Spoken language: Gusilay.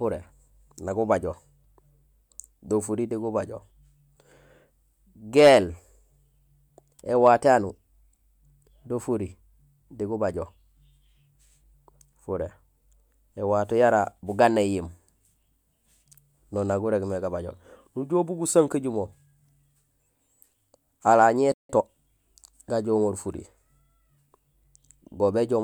furé na ubajo, do furi di gubajo, géél éwato yanuur; do furi di gubajo; furé éwato yara bugaan néyéém no na gurégmé gabajo, nujool bu gusankajumo; hala ñé to gajoŋoor furi; go béjoow